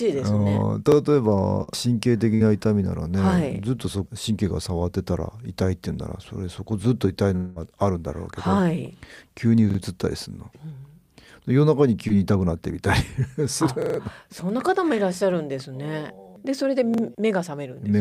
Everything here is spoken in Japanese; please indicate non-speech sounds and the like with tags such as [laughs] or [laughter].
しいですね例えば神経的な痛みならね、はい、ずっとそ神経が触ってたら痛いって言うんならそれそこずっと痛いがあるんだろうけど、はい、急に移ったりするの。うん夜中に急に痛くなってみたり [laughs] そんな方もいらっしゃるんですねでそれで目が覚めるんです目